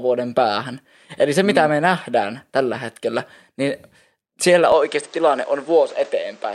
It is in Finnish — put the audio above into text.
valovuoden päähän. Eli se, mitä mm. me nähdään tällä hetkellä, niin siellä oikeasti tilanne on vuosi eteenpäin.